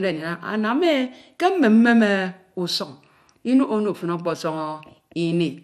ndinam, anam e ke mmem mmem usuñ inoho owu fin ọkposọn̄ ini